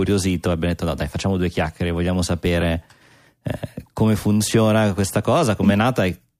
incuriosito e abbiamo detto no dai facciamo due chiacchiere vogliamo sapere eh, come funziona questa cosa, com'è nata e